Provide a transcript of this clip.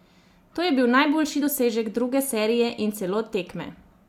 To je bil najboljši dosežek druge serije in celo tekme!